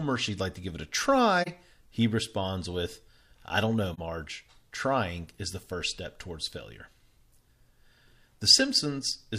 she'd like to give it a try, he responds with, I don't know, Marge. Trying is the first step towards failure. The Simpsons is